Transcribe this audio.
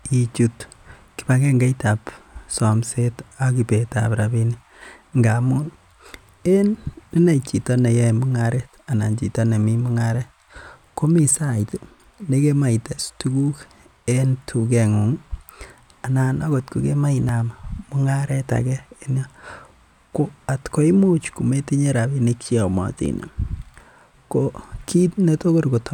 ichut kibagengeitab samsetab ak I etab rabinik ngamun iene chito neyae mung'aret ih komi sait nekemae ites tuguk en tuget ng'ung anan akot kokemoe Inaam mung'aret age en yoon. Ko atkometinue rabinik cheyamatin ko kit netaretin